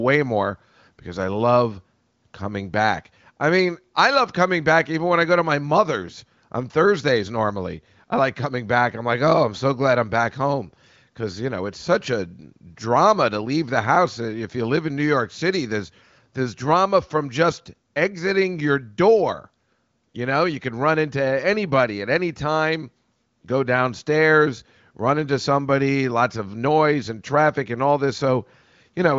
away more because I love coming back. I mean, I love coming back even when I go to my mother's on Thursdays normally. I like coming back. I'm like, oh, I'm so glad I'm back home. Because, you know, it's such a drama to leave the house. If you live in New York City, there's, there's drama from just exiting your door. You know, you can run into anybody at any time, go downstairs, run into somebody, lots of noise and traffic and all this. So, you know,